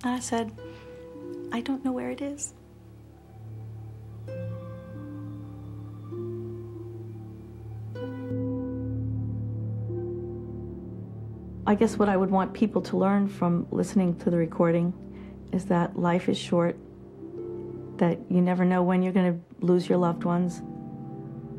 And I said, I don't know where it is. I guess what I would want people to learn from listening to the recording is that life is short, that you never know when you're going to lose your loved ones,